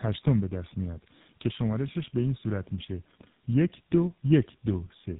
هشتم به دست میاد که شمارشش به این صورت میشه یک دو یک دو سه